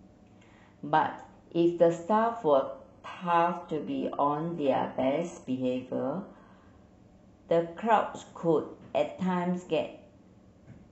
but if the staff were taught to be on their best behaviour the crowds could at times get